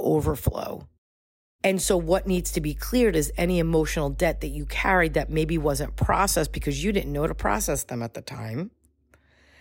overflow, and so what needs to be cleared is any emotional debt that you carried that maybe wasn't processed because you didn't know to process them at the time.